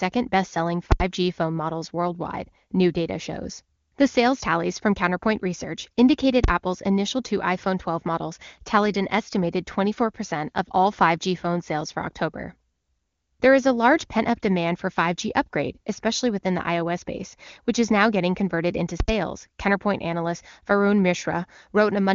second best selling 5G phone models worldwide, new data shows. The sales tallies from Counterpoint Research indicated Apple's initial two iPhone 12 models tallied an estimated 24% of all 5G phone sales for October. There is a large pent up demand for 5G upgrade, especially within the iOS base, which is now getting converted into sales, Counterpoint analyst Varun Mishra wrote in a Monday